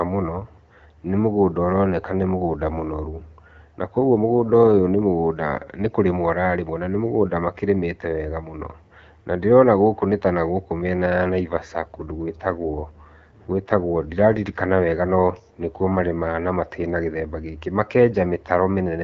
mũno. Nĩ mũgũnda ũroneka nĩ mũgũnda mũnoru, na kwoguo mũgũnda ũyũ nĩ mũgũnda nĩ kũrĩmwo ũrarĩmwo na nĩ mũgũnda makĩrĩmĩte wega mũno. Na ndĩrona gũkũ nĩ ta nagũkũ mĩena ya Naivasha, kũndũ gwĩtagwo gwĩtagwo, ndiraririkana wega no nĩ kuo marĩmaga na matĩ na gĩthemba gĩkĩ. Makeenja mĩtaro mĩnene